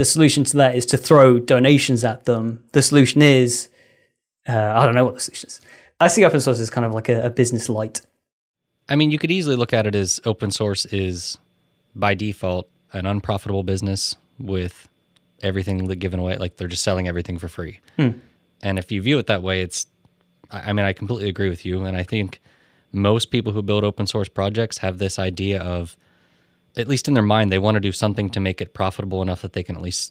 solution to that is to throw donations at them. The solution is, uh, I don't know what the solution is. I see open source as kind of like a, a business light. I mean, you could easily look at it as open source is by default an unprofitable business with everything given away. Like they're just selling everything for free. Hmm. And if you view it that way, it's, I mean, I completely agree with you. And I think most people who build open source projects have this idea of, at least in their mind, they want to do something to make it profitable enough that they can at least